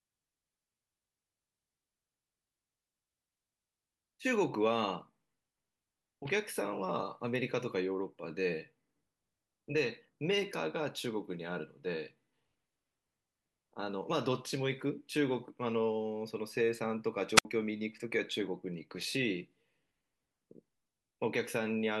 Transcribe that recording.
中国は、お客さんはアメリカとかヨーロッパで、で、メーカーが中国にあるので、あの、まあ、どっちも行く。中国、あの、その生産とか状況を見に行くときは中国に行くし、お客さんに会